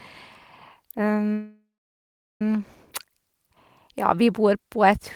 Ja, vi bor på et